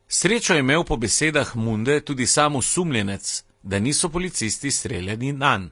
Srečo je imel po besedah Munde tudi sam osumljenec, da niso policisti streljali nanj.